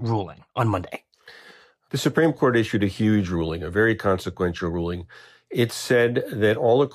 ruling on Monday. The Supreme Court issued a huge ruling, a very consequential ruling. It said that all